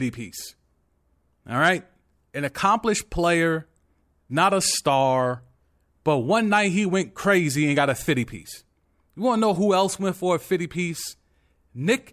piece. All right. An accomplished player, not a star, but one night he went crazy and got a 50 piece. You want to know who else went for a 50 piece? Nick